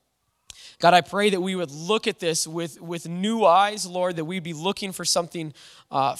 God, I pray that we would look at this with, with new eyes, Lord, that we'd be looking for something uh,